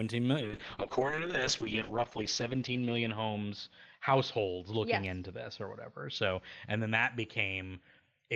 17 million according to this we get roughly 17 million homes households looking yes. into this or whatever so and then that became it